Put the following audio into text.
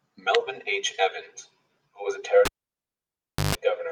Melvin H. Evans, who was the territory's governor,